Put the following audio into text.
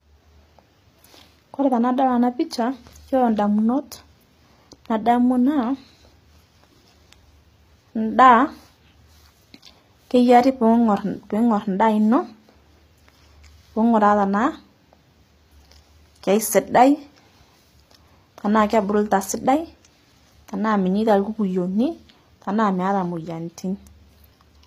Kore tanadol ana pisha, yuolo ndamunot nadamu naa, ndaa, keyiari puungor piing'or ndaa iino puung'uraa tanaa keisidai, tanaa kebuluta sidai, tanaa meinyeita lkukuyoni, tanaa meata moyianitin.